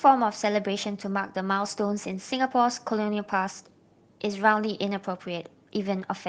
form of celebration to mark the milestones in Singapore's colonial past is roundly inappropriate even